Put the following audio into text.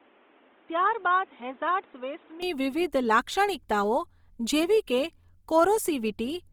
ત્યાર બાદ હેઝાર્ડસ વેસ્ટની વિવિધ લાક્ષણિકતાઓ જેવી કે કોરોસીવીટી,